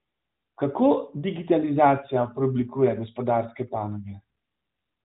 Kako digitalizacija preoblikuje gospodarske panoge?